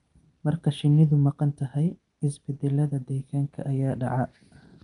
Marka shinnidu maqan tahay, isbeddellada deegaanka ayaa dhaca.